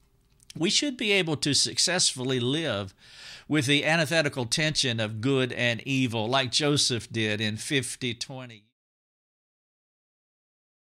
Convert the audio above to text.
We should be able to successfully live with the antithetical tension of good and evil, like Joseph did in 50:20, You meant it for evil, God meant it for good.